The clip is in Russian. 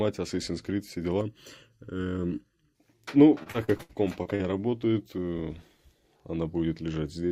Assassin's Creed, все дела. Эм, ну, так как ком пока не работает, э, она будет лежать